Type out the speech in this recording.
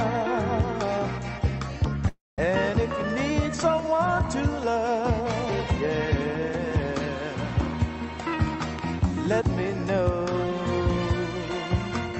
and if you need someone to love.